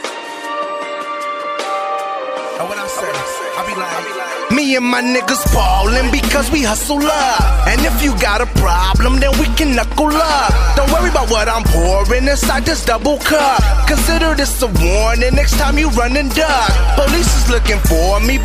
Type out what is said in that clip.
me and my niggas ballin' because we hustle up. And if you got a problem, then we can knuckle up. Don't worry about what I'm pouring inside this double cup. Consider this a warning next time you run and duck. Police is looking for me,